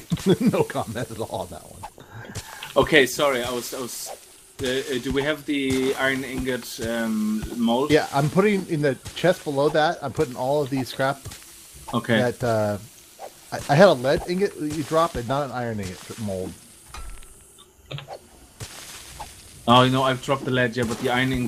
no comment at all on that one. Okay, sorry. I was. I was uh, uh, do we have the iron ingot um, mold? Yeah, I'm putting in the chest below that. I'm putting all of these scrap. Okay. That uh, I, I had a lead ingot you dropped and not an iron ingot mold. Oh, you know, I've dropped the lead, yeah, but the iron ingot